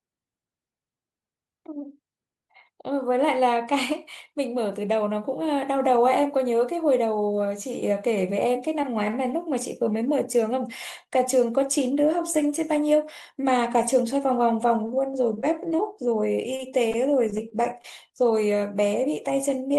Ừ. Ờ, với lại là cái mình mở từ đầu nó cũng ờ, đau đầu ấy em có nhớ cái hồi đầu ờ, chị ờ, kể với em cái năm ngoái mà lúc mà chị vừa mới mở trường không cả trường có 9 đứa học sinh chứ bao nhiêu mà cả trường xoay vòng vòng vòng luôn rồi bếp núc rồi y tế rồi dịch bệnh rồi ờ, bé bị tay chân